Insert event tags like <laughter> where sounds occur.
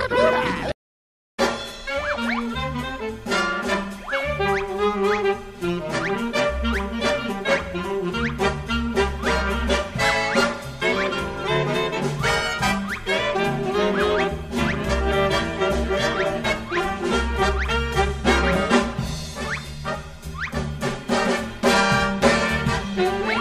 <laughs>